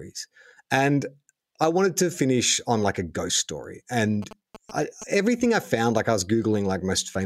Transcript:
and I wanted to finish on like a ghost story. And I, everything I found, like I was Googling like most